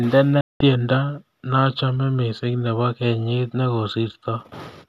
Indene tyendo nachame mising nebo kenyit negosirtoi